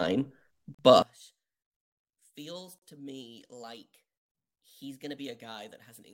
time, but feels to me like he's going to be a guy that has an